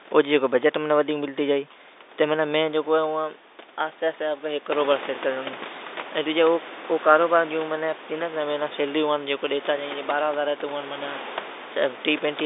او جی بجیٹ ودھیک ملتی جائی۔ آھستی آھستی آپکا ھیک کاروبار سیٹ کر چھوڑیں۔ او کاروبارام تیناں مھینا جی سیلری ڈیتا جائیں۔ بارا ھزار ھی تو ۔ائان ٹیھ پنجٹیھ